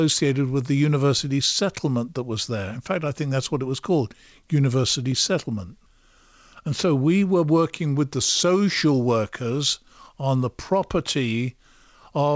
associated with the university settlement that was there. In fact, I think that's what it was called university settlement. And so we were working with the social workers on the property